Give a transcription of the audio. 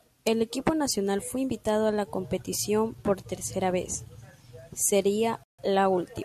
El equipo nacional fue invitado a la competición por tercera vez; sería la última.